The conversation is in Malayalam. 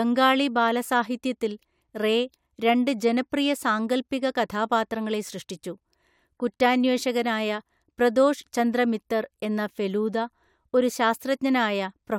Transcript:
ബംഗാളി ബാലസാഹിത്യത്തിൽ റേ രണ്ട് ജനപ്രിയ സാങ്കൽപ്പിക കഥാപാത്രങ്ങളെ സൃഷ്ടിച്ചു. കുറ്റാന്വേഷകനായ പ്രദോഷ് ചന്ദ്ര മിത്തര്‍ എന്ന ഫെലൂദ, ഒരു ശാസ്ത്രജ്ഞനായ